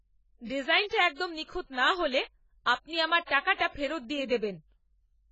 ডিজাইনটা একদম নিখুঁত না হলে আপনি আমার টাকাটা ফেরত দিয়ে দেবেন।